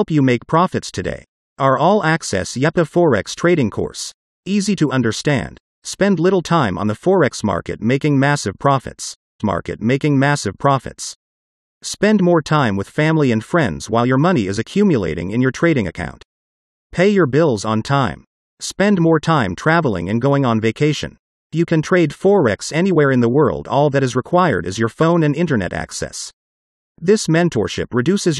you make profits today. Our all access YEPA Forex trading course. Easy to understand. Spend little time on the Forex market making massive profits. Spend more time with family and friends while your money is accumulating in your trading account. Pay your bills on time. Spend more time traveling and going on vacation. You can trade Forex anywhere in the world. All that is required is your phone and internet access. This mentorship reduces